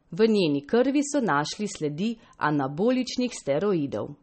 V njeni krvi so našli sledi anaboličnih steroidov.